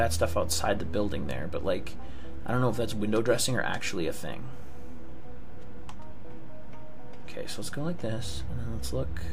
that stuff outside the building there. But, like, I don't know if that's window dressing or actually a thing. Okay, so let's go like this. And then let's look...